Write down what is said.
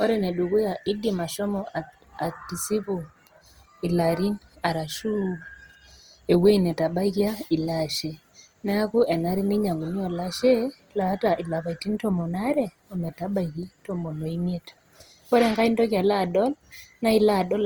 ore ene dukuya indim ashomo atisipu ilarin arashu ewueji natabaikia ilo ashe, neaku enare neinyangu olashe oata ilarin tomon o are o metabaiki tomon o imiet. Ore enkai toki nilo aadol, naa ilo aadol